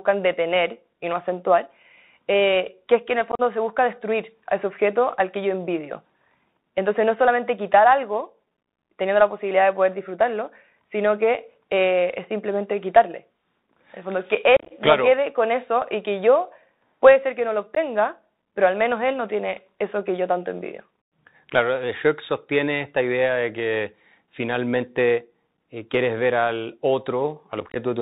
buscan detener y no acentuar? Eh, que es que en el fondo se busca destruir al sujeto al que yo envidio. Entonces no es solamente quitar algo, teniendo la posibilidad de poder disfrutarlo, sino que eh, es simplemente quitarle. En el fondo, que él claro. quede con eso y que yo Puede ser que no lo obtenga, pero al menos él no tiene eso que yo tanto envidio. Claro, eh, Schoeck sostiene esta idea de que finalmente eh, quieres ver al otro, al objeto de tu